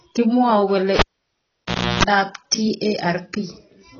Kimwau kole miondop TARP